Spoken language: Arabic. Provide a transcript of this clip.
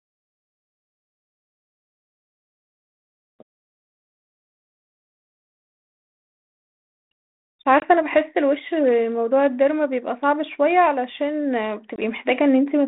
مش عارفة انا بحس الوش موضوع الديرما بيبقى صعب شوية علشان بتبقي محتاجة ان انتي ما